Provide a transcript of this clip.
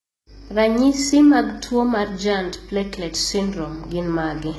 Ranyisi mag tuwo mar Giant platelet syndrome gin mage?